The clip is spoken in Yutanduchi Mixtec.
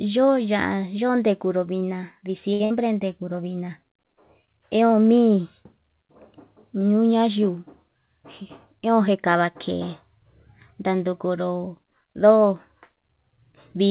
yo'o ya'á yuu ndekuru vina diciembre ndekuruvina ehu mii, ñuña yuu iho ikavake ndandukuru no'o